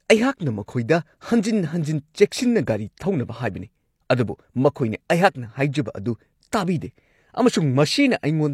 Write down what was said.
ꯑꯩꯍꯥꯛꯅ ꯃꯈꯣꯏꯗ ꯍꯟꯖꯤꯟ-ꯍꯟꯖꯤꯟ ꯆꯦꯛꯁꯤꯟꯅ ꯒꯥꯔꯤ ꯊꯧꯅꯕ ꯍꯥꯏꯕꯅꯤ ꯑꯗꯨꯕꯨ ꯃꯈꯣꯏꯅ ꯑꯩꯍꯥꯛꯅ ꯍꯥꯏꯖꯕ ꯑꯗꯨ ꯇꯥꯕꯤꯗꯦ ꯑꯃꯁꯨꯡ ꯃꯁꯤꯅ ꯑꯩꯉꯣꯟꯗ